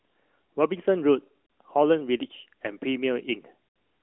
Robinson Road Holland Village and Premier Inn